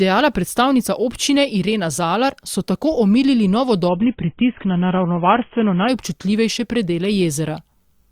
dejala predstavnica občine Irena Zalar, so tako omilili novodobni pritisk na naravovarstveno najobčutljivejše predele jezera.